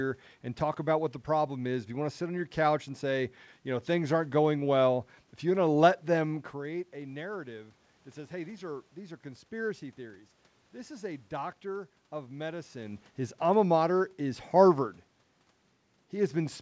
and talk about what the problem is, if you want to sit on your couch and say, you know, things aren't going well, if you want to let them create a narrative that says, "Hey, these are these are conspiracy theories." This is a doctor of medicine. His alma mater is Harvard. He has been